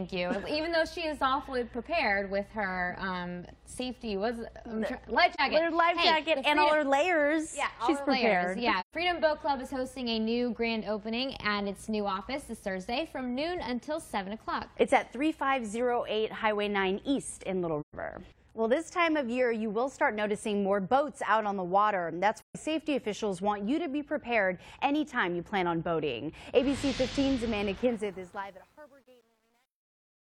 you. Even though she is awfully prepared with her um, safety was life jacket, her life hey, jacket, and all her layers. Yeah, she's prepared. Layers. Yeah, Freedom Boat Club is hosting a new grand opening at its new office this Thursday from noon until seven o'clock. It's at 3508 Highway 9 East in Little River. Well, this time of year, you will start noticing more boats out on the water. That's safety officials want you to be prepared anytime you plan on boating. ABC 15's Amanda Kinseth is live at Harbor Gate Marina in North Myrtle